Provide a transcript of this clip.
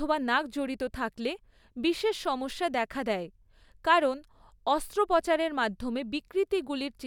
অথবা নাক জড়িত থাকলে বিশেষ সমস্যা দেখা দেয়, কারণ অস্ত্রোপচারের মাধ্যমে বিকৃতিগুলির